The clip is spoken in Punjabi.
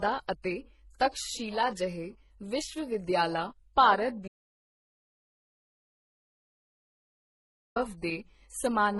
ਅਤੇ ਤਕਸ਼ਸ਼ਿਲਾ ਜਿਹੇ ਵਿਸ਼ਵ-ਵਿਦਿਆਲਾ ਭਾਰਤ ਦੀ ਵੈਭਵ ਦੇ